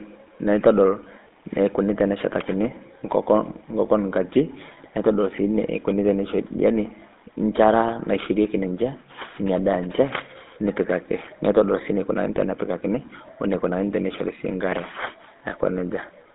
natodol neukuni tene shataakini nkokoo, nkokoon nkaaji naitodol sii neekuni tene shoori yaani lchaara neishorikie ninchee enia ndaa enchee nipikakii. Naitodolo sii naikunaki tene piikaki oneikunani tene shoori sii nkaare aikoo nejaa.